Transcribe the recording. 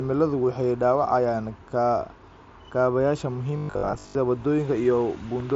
cimiladu waxay dhaawacayaan kaabayaasha muhiimka ah, sida waddooyinka iyo